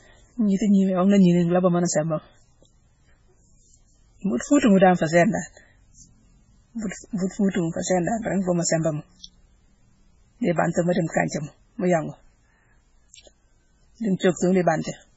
Ngniti ngnima oo mu la gni ni, laa buu mo ni simbama: buude fuutuma dan nféé sééne dan, buude-buude fuutuma nféé sééne dan nringi bhuumo simbama, di ibantima di kanjima, mu yongu, di nthiocktuma di ibanti.